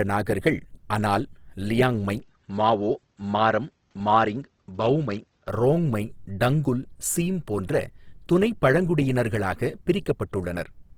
நாகர்கள் அனால், லியாங்மை, மாவோ, மாரம், மாரிங், பௌமை, ரோங்மை, டங்குல், ஸீம் போன்ற துணை பழங்குடியினர்களாக பிரிக்கப்பட்டுள்ளனர்.